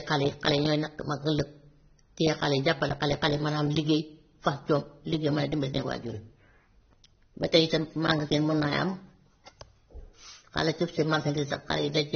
xale yi, xale yi ñooy nekk mag ëllëg, téye xale yi jàppale xale yi, xale yi mën a am liggéey, fas jom, liggéey mën a dimbale seen waajur yi. ba tey itam magasin mën nay am xale su gisut marchandise sax xale yi day